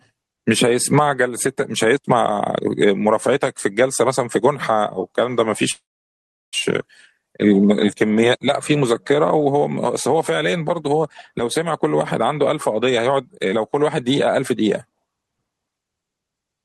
مش هيسمع جلستك مش هيسمع آه، مرافعتك في الجلسة مثلا في جنحة او الكلام ده ما فيش الم- الكمية لا في مذكرة وهو م- بس هو فعليا برضه هو لو سمع كل واحد عنده 1000 قضية هيقعد لو كل واحد دقيقة 1000 دقيقة